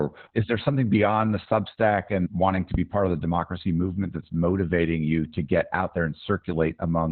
is there something beyond the substack and wanting to be part of the democracy movement that's motivating you to get out there and circulate among